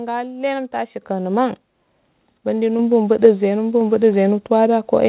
illeh umtta shingu numan mumbuɗu zum numbuɗu zonu nutuwa da